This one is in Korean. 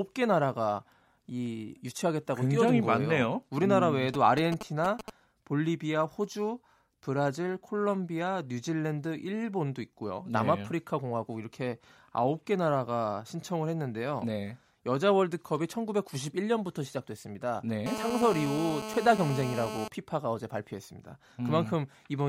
9개 나라가 이 유치하겠다고 뛰어든 거 많네요. 우리나라 음. 외에도 아르헨티나, 볼리비아, 호주, 브라질, 콜롬비아, 뉴질랜드, 일본도 있고요. 네. 남아프리카 공화국 이렇게 9개 나라가 신청을 했는데요. 네. 여자 월드컵이 1991년부터 시작됐습니다. 네. 창설 이후 최다 경쟁이라고 피파가 어제 발표했습니다. 음. 그만큼 이번